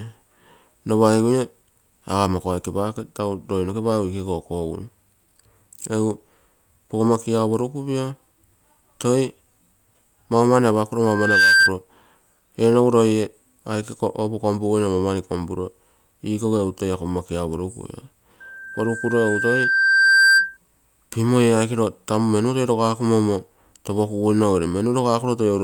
agiguine aga mma ako aike pake, tagu roi noke ama paigu ikoge kokogui. Egu pogomma kiau porukupio, toi maumani apakuro ee nogu roie opo kompuguine maumani kompuro ikoge egu toi ako poggomma kiau porukui. Porokuro egu toi tamu manuo rogakumo toi uro